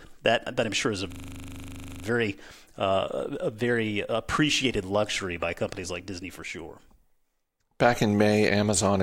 that that I'm sure is a very uh, a very appreciated luxury by companies like Disney for sure Back in May, Amazon